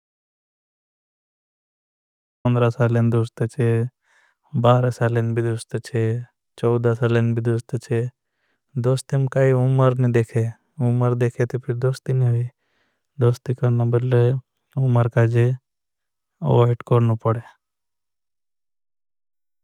पंद्रह साल बारह साल चे चौदह साल। दोस्ते चे काई उम्र नहीं देखे देखे ते फिर दोस्ती। नहीं होई करना बल्ले उम्र काजे अवाइट करना पड़े।